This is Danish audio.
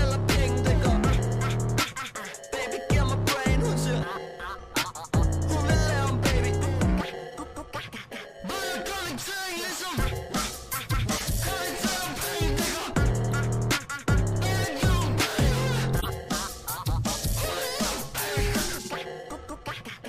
tæller penge,